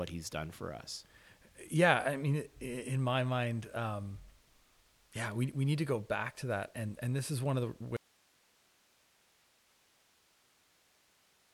He's done for us. Yeah, I mean, in my mind, um, yeah, we, we need to go back to that. And, and this is one of the ways